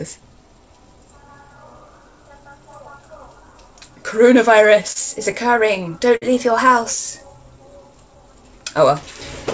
Coronavirus is occurring. Don't leave your house. Oh well.